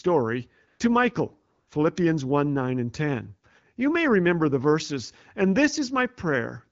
story, to Michael, Philippians 1 9 and 10. You may remember the verses, and this is my prayer